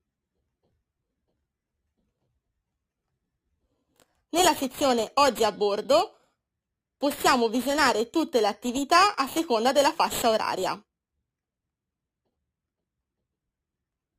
Nella sezione Oggi a bordo possiamo visionare tutte le attività a seconda della fascia oraria.